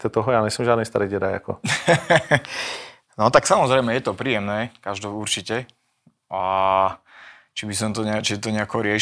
toho, já nejsem žádný starý deda, ako. no tak samozřejmě je to příjemné, každou určitě. A či by som to, ne, či to nejako